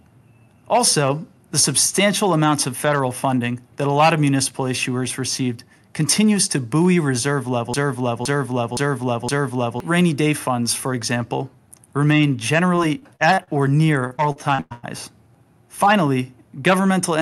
Also, the substantial amounts of federal funding that a lot of municipal issuers received continues to buoy reserve levels rainy day funds, for example, remain generally at or near all time highs. Finally, governmental